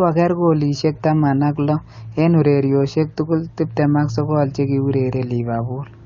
Kigoger golishek tamam ak lo, eng' ureryoshek tugul 29 che ki ureree liverpool